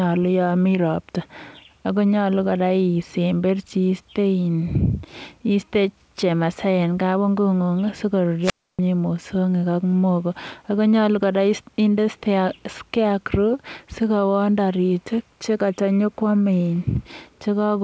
nyolu yo mi ropta. Ako nyolu kora isemberchi iiste chemasai eng kabungung'ung sikoruryo komie mosong'ik ak mwogo. Nyalu kora inde scare craw sikoon taritik chekata nyokoamei chekakoiyo